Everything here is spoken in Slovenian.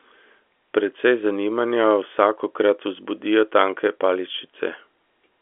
Precej zanimanja vsakokrat vzbudijo tanke paličice.